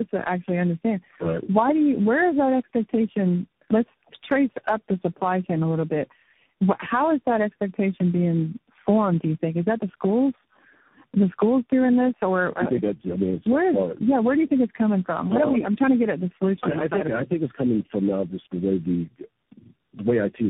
to actually understand. Right. Why do you? Where is that expectation? Let's trace up the supply chain a little bit. How is that expectation being formed? Do you think is that the schools? the schools doing this, or do you think uh, that? I mean, as, where as far, is, yeah, just, where do you think it's coming from? How um, do we? Um, I'm trying to get at the solution. I, I think I think it's coming from now just the way the the way IT has